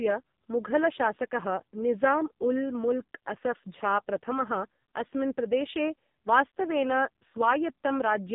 मुघल शासकः निज़ाम् उल् मुल्क् असफ् झा प्रथमः, अस्मिन् प्रदेशे वास्तवेन स्वायत्तं राज्यं